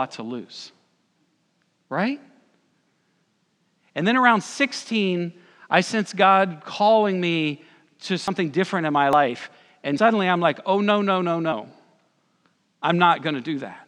lot to lose, right? And then around 16, I sense God calling me to something different in my life. And suddenly I'm like, oh, no, no, no, no. I'm not going to do that.